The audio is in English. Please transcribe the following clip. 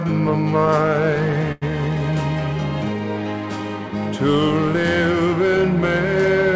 my mind to live in memory